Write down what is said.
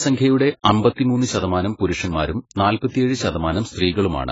ജനസംഖ്യയുടെ അമ്പത്തിമൂന്ന് ശതമാനം പുരുഷന്മാരും നാല്പത്തിയേഴ് ശതമാനം സ്ത്രീകളുമാണ്.